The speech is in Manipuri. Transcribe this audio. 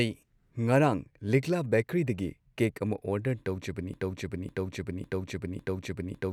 ꯑꯩ ꯉꯔꯥꯡ ꯂꯤꯛꯂꯥ ꯕꯦꯀꯔꯤꯗꯒꯤ ꯀꯦꯛ ꯑꯃ ꯑꯣꯔꯗꯔ ꯇꯧꯖꯕꯅꯤ